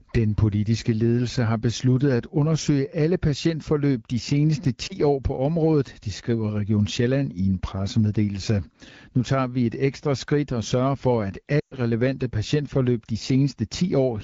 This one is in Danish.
Den politiske ledelse har besluttet at undersøge alle patientforløb de seneste 10 år på området, det skriver Region Sjælland i en pressemeddelelse. Nu tager vi et ekstra skridt og sørger for, at alle relevante patientforløb de seneste 10 år